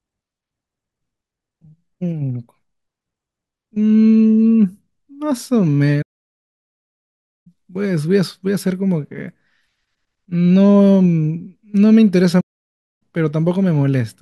Mm, más o menos, Pues voy a, voy a hacer como que no, mm, no me interesa pero tampoco me molesta.